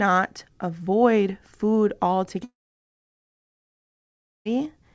not avoid food altogether. body